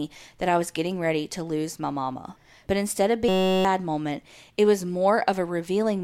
that I was getting ready to lose my mama. But instead of being sad moment, it was more of a revealing